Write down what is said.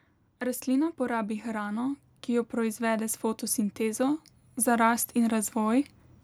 Rastlina porabi hrano, ki jo proizvede s fotosintezo, za rast in razvoj,